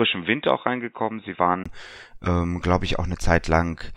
frischem Wind auch reingekommen. Sie waren, ähm, glaube ich, auch eine Zeit lang